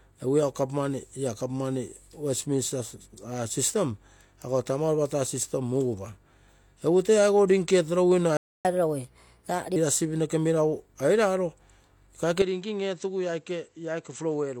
Egu lago government la westmisters system mugupa egutee augou link eteroguino airo rogui: taa leadership meragu airaro la aike linking etugu flow